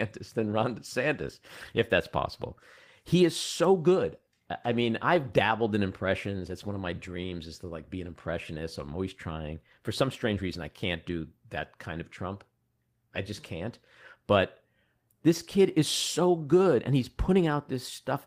DeSantis than Ron DeSantis, if that's possible. He is so good. I mean, I've dabbled in impressions. That's one of my dreams is to like be an impressionist. So I'm always trying. For some strange reason, I can't do that kind of Trump. I just can't. But this kid is so good, and he's putting out this stuff